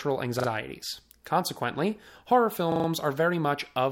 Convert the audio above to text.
anxieties. Consequently, horror films are very much of